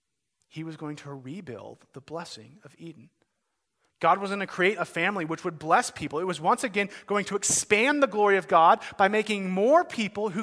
he was going to rebuild the blessing of Eden. God was going to create a family which would bless people. It was once again going to expand the glory of God by making more people who